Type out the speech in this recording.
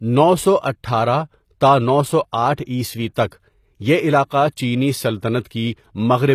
نو سو اٹھارہ تا نو سو آٹھ عیسوی تک یہ علاقہ چینی سلطنت کی مغربی